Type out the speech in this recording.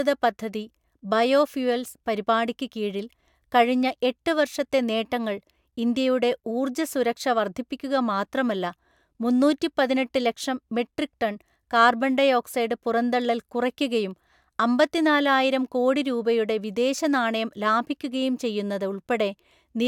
പദ്ധതി ബയോഫ്യുവൽസ് പരിപാടിയ്ക്ക് കീഴിൽ കഴിഞ്ഞ എട്ട് വർഷത്തെ നേട്ടങ്ങൾ ഇന്ത്യയുടെ ഊർജ സുരക്ഷ വർധിപ്പിക്കുക മാത്രമല്ല, മുന്നൂറ്റിപ്പതിനെട്ടു ലക്ഷം metric ton carbon dioxide പുറന്തള്ളൽ കുറയ്ക്കുകയും അമ്പത്തിനാലായിരം കോടി രൂപയുടെ വിദേശ നാണയം ലാഭിക്കുകയും ചെയ്യുന്നത് ഉൾപ്പെടെ